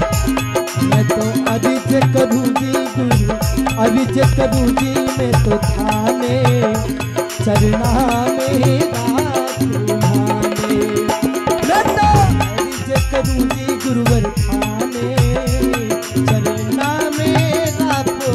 जे करूँगी में तो थाने चरना मेरा तुम्हारे जे करूँगी गुरुवर तो